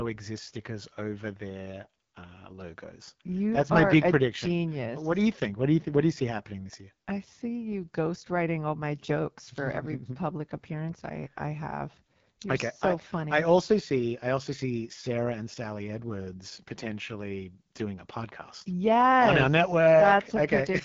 coexist stickers over their uh, logos. You That's my big prediction. Genius. What do you think? What do you th- what do you see happening this year? I see you ghostwriting all my jokes for every public appearance I I have. You're okay. so I, funny. I also see I also see Sarah and Sally Edwards potentially doing a podcast. Yes. On our network. That's a okay.